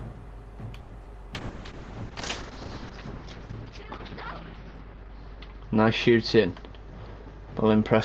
Nice shooting. Well in